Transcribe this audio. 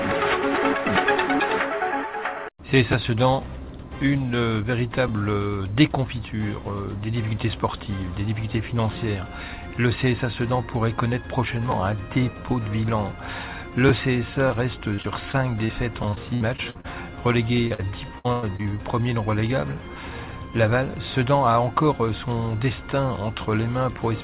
CSA Sedan, une euh, véritable euh, déconfiture euh, des difficultés sportives, des difficultés financières. Le CSA Sedan pourrait connaître prochainement un dépôt de bilan. Le CSA reste sur 5 défaites en 6 matchs, relégué à 10 points du premier non relégable. Laval, Sedan a encore euh, son destin entre les mains pour